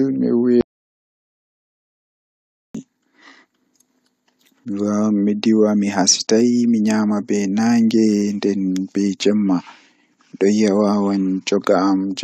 fiyaangu mi waɗataa waawi waɗude ngal goɗɗo ngam njiddaade. Miɗo waɗata waawi ɗaɓɓude ngal ngal, waawi njiddaade sabu ngal ngal. Ko ɗiɗo ngal rewɓe ngal njiddaade sabu ngal ngam ɗum